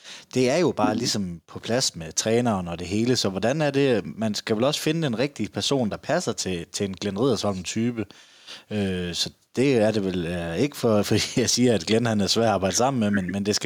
Det er jo bare ligesom på plads med træneren og det hele, så hvordan er det, man skal vel også finde den rigtige person, der passer til, til en Glenn Riddersholm type, øh, så det er det vel øh, ikke, for, fordi jeg siger, at Glenn han er svær at arbejde sammen med, men, men det skal